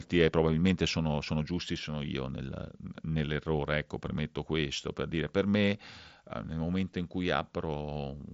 e eh, probabilmente sono, sono, giusti, sono io nel, nell'errore, ecco, permetto questo, per dire, per me, eh, nel momento in cui apro